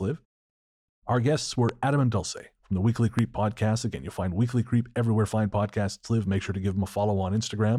live. Our guests were Adam and Dulce from the Weekly Creep podcast. Again, you'll find Weekly Creep everywhere fine podcasts live. Make sure to give them a follow on Instagram.